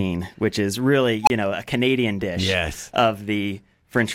poutine, mm-hmm. which is really you know a Canadian dish. Yes. Of the French